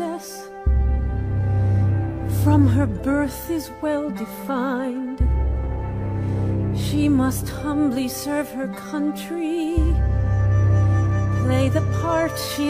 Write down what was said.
from her birth is well defined. She must humbly serve her country, play the part she's